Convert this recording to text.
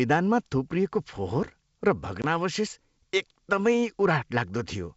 मैदानमा थुप्रिएको फोहोर र भग्नावशेष एकदमै उराठ लाग्दो थियो,